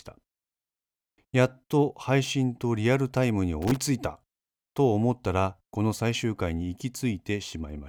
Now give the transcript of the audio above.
た。やっと配信とリアルタイムに追いついたと思ったらこの最終回に行き着いてしまいま